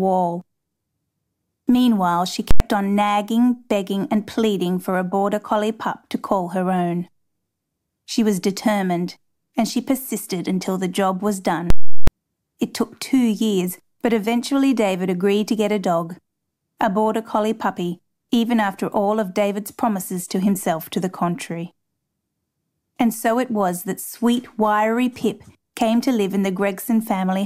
wall. Meanwhile, she kept on nagging, begging, and pleading for a border collie pup to call her own. She was determined, and she persisted until the job was done. It took two years, but eventually David agreed to get a dog, a border collie puppy, even after all of David's promises to himself to the contrary. And so it was that sweet, wiry Pip came to live in the Gregson family